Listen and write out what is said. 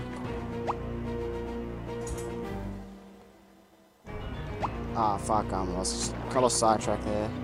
Ah, fuck, I almost got a sidetrack there.